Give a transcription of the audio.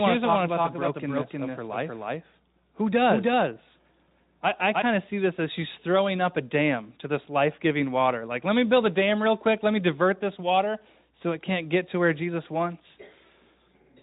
she doesn't want to talk about the brokenness of her life. Who does? I, I kind of see this as she's throwing up a dam to this life giving water. Like, let me build a dam real quick. Let me divert this water so it can't get to where Jesus wants.